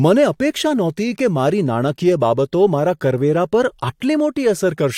મને અપેક્ષા નહોતી કે મારી નાણાકીય બાબતો મારા કરવેરા પર આટલી મોટી અસર કરશે.